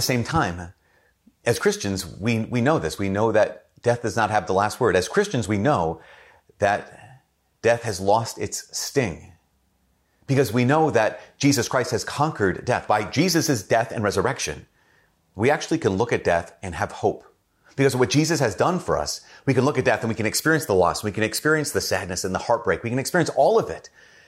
same time, as Christians, we, we know this. We know that death does not have the last word. As Christians, we know that death has lost its sting because we know that Jesus Christ has conquered death. By Jesus' death and resurrection, we actually can look at death and have hope. Because of what Jesus has done for us, we can look at death and we can experience the loss, we can experience the sadness and the heartbreak, we can experience all of it.